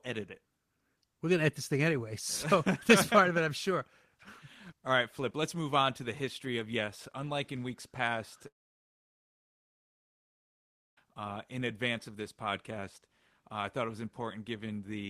edit it. We're going to edit this thing anyway, so this part of it, I'm sure. All right, Flip, let's move on to the history of yes. Unlike in weeks past, uh, in advance of this podcast. Uh, I thought it was important given the